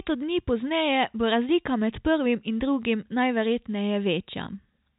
dni pozneje bo razlika med prvim in drugim najverjetneje večja.